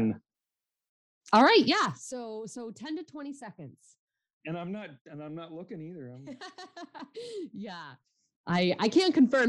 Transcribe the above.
All right, yeah. So so 10 to 20 seconds and I'm not and I'm not looking either. yeah. I I can't confirm